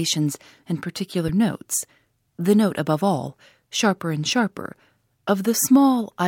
and particular notes, the note above all, sharper and sharper, of the small